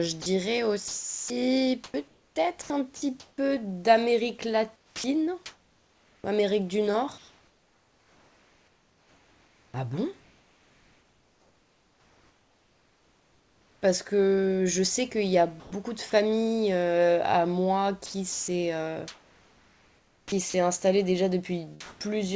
je dirais aussi peut-être un petit peu d'Amérique latine ou Amérique du Nord. Ah bon? Parce que je sais qu'il y a beaucoup de familles euh, à moi qui c'est... qui s'est installé déjà depuis plusieurs